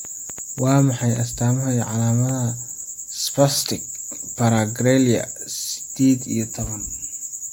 Waa maxay astaamaha iyo calaamadaha Spastic paraplegia sided iyo toban?